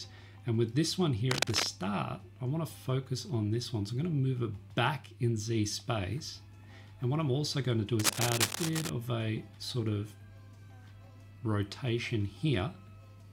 And with this one here at the start, I want to focus on this one. So I'm going to move it back in Z space. And what I'm also going to do is add a bit of a sort of rotation here,